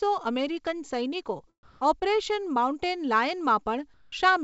American સૈનિકો operation mountain લાયનમાં પણ શામેલ